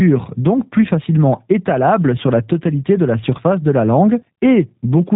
dur, donc plus facilement étalable sur la totalité de la surface de la langue, et beaucoup